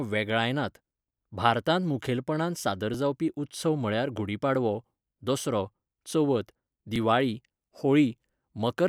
वेगळायनात. भारतांत मुखेलपणान सादर जावपी उत्सव म्हळ्यार घुडी पाडवो, दसरो, चवथ, दिवाळी, होळी, मकर